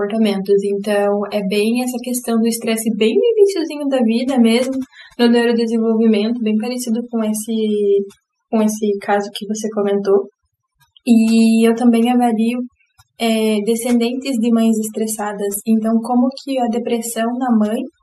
comportamentos. Então, é bem essa questão do estresse, bem no iniciozinho da vida mesmo, no neurodesenvolvimento, bem parecido com esse, com esse caso que você comentou. E eu também avalio eh, descendentes de mães estressadas. Então, como que a depressão na mãe